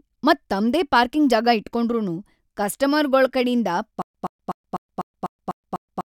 ಮತ್ ತಮ್ದೇ ಪಾರ್ಕಿಂಗ್‌ ಜಾಗಾ ಇಟ್ಗೊಂಡ್ರುನೂ ಕಸ್ಟಮರ್ಗೊಳ ಕಡಿಂದ